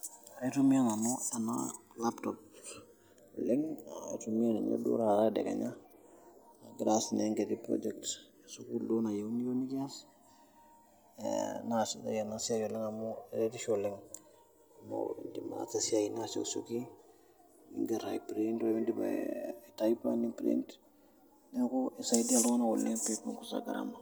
Aitumia nanu ena laptop oleng' aitumia ninye duoo tedekenya agira aas naa enkiti project esukuul nayieuni duoo nekias ee naa sidai ena siai oleng' amu eretisho oleng' amu iindim ataasa esiai ino asiekisieki niigerr aiprint entoki nidipa atypa niprint neeku isaidia iltung'anak oleng' pee ipungusa gharama.